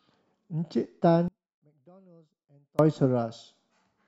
Encik Tan McDonald's and Toys